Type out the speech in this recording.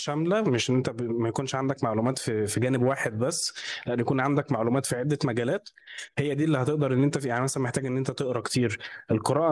شامله مش ان انت ب... ما يكونش عندك معلومات في في جانب واحد بس لان يكون عندك معلومات في عده مجالات هي دي اللي هتقدر ان انت في يعني مثلا محتاج ان انت تقرا كتير القراءه